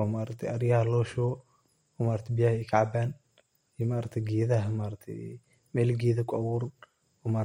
oo eriyaha lagashubo, biyaha ay kacaban ,meel gedo ku abuuran